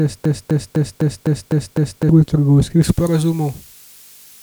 okviru trgovinskih sporazumov?